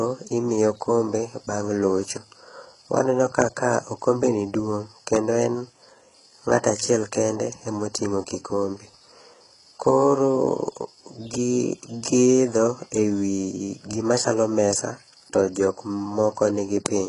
imiye okombe bang' locho. Waneno kaka okombeni duong' kendo kendo en ng'ato achiel kende ema oting'o kikombe. Koro gi giidho ewi gii gima chalo mesa, to jok moko nigi piny.